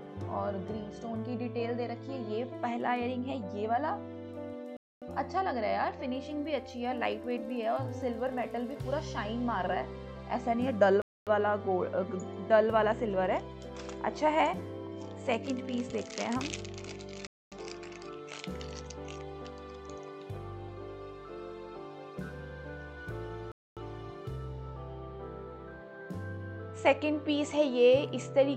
और green stone की detail दे रखी है ये पहला इयरिंग है ये वाला अच्छा लग रहा है यार फिनिशिंग भी अच्छी है लाइट वेट भी है और सिल्वर मेटल भी पूरा शाइन मार रहा है ऐसा नहीं है डल वाला गोल्ड डल वाला सिल्वर है अच्छा है सेकंड पीस देखते हैं हम सेकेंड पीस है ये इस तरीके